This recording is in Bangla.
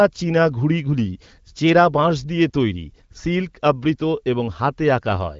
চীনা ঘুড়িগুলি চেরা বাঁশ দিয়ে তৈরি, সিল্ক আবৃত এবং হাতে আঁকা হয়।